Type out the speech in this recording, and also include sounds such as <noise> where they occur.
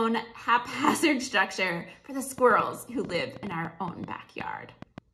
haphazard <laughs> structure for the squirrels who live in our own backyard.